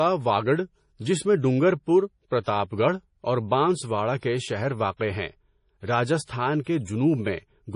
واگڈ، جس میں Dungarpur, Pratapgarh اور بانس واڑہ کے شہر واقع ہیں، راجستھان کے جنوب میں،